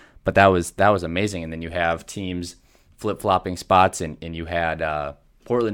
But that was that was amazing. And then you have teams flip flopping spots, and and you had uh, Portland